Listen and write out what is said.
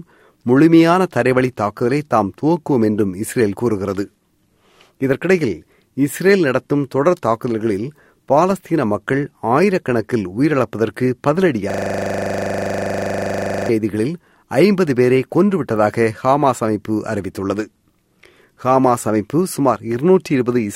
முழுமையான தரைவழி தாக்குதலை தாம் துவக்குவோம் என்றும் இஸ்ரேல் கூறுகிறது இதற்கிடையில் இஸ்ரேல் நடத்தும் தொடர் தாக்குதல்களில் பாலஸ்தீன மக்கள் ஆயிரக்கணக்கில் உயிரிழப்பதற்கு பதிலடியாக கைதிகளில் ஐம்பது பேரை கொன்றுவிட்டதாக ஹாமாஸ் அமைப்பு அறிவித்துள்ளது ஹமாஸ் அமைப்பு சுமார் இருநூற்றி இருபது